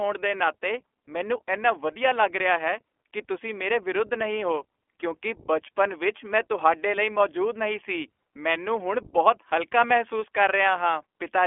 ਹੋਣ ਦੇ ਨਾਤੇ, ਮੈਨੂੰ ਇੰਨਾ ਵਧੀਆ ਲੱਗ ਰਿਹਾ ਹੈ ਕੀ ਤੁਸੀਂ ਮੇਰੇ ਵਿਰੁੱਧ ਨਹੀਂ ਹੋ ਕਿਉਂਕਿ ਬਚਪਨ ਵਿੱਚ ਮੈਂ ਤੁਹਾਡੇ ਲਈ ਮੌਜੂਦ ਨਹੀਂ ਸੀ ਮੈਨੂੰ ਹੁਣ ਬਹੁਤ ਹਲਕਾ ਮਹਿਸੂਸ ਕਰ ਰਿਹਾ ਹਾਂ ਪਿਤਾ